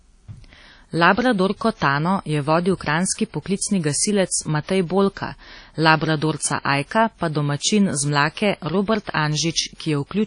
Labradorko Tano je vodil kranjski poklicni gasilec Matej Bolka, labradorca Ajka pa domačin z Mlake Robert Anžič, ki je